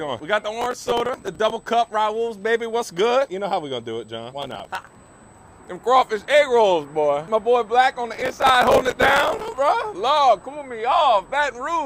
doing? We got the orange soda, the double cup, wolves, baby. What's good? You know how we gonna do it, John. Why not? Ha. Them crawfish egg rolls, boy. My boy Black on the inside holding it down, bro. Law, come on me off. Baton Rouge,